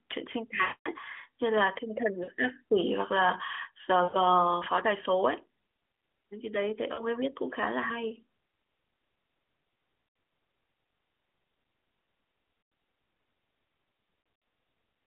truyện trinh thám ấy, như là Thiên thần và ác quỷ hoặc là SG pháo đài số ấy. Những cái đấy cái ông ấy viết cũng khá là hay.